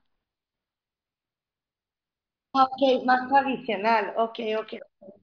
Ah, Ok, es más tradicional. Ok, ok.